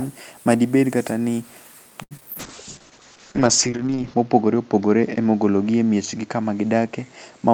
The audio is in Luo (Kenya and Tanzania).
madibed kata ni masirni mopogoreopogore ema ogologi e miechgi kama gidake ma